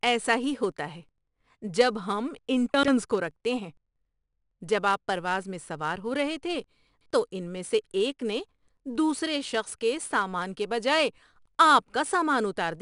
ایسا ہی ہوتا ہے جب ہم انٹرنز کو رکھتے ہیں۔ جب آپ پرواز میں سوار ہو رہے تھے تو ان میں سے ایک نے دوسرے شخص کے سامان کے بجائے آپ کا سامان اتار